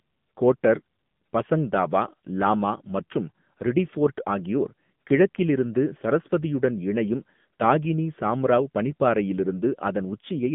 quarter, Pasang Dawa Lama மற்றும் Riddiford ஆகியோர் கிழக்கில் இருந்து சரஸ்வதியுடன் இணையும் தாகினி சாம்ராவ் பனிப்பாறையிலிருந்து அதன் உச்சியை